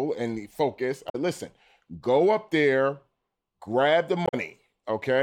and focus. listen, go up there, grab the money, okay?